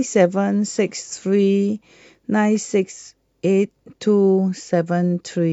seven six three nine six eight two seven three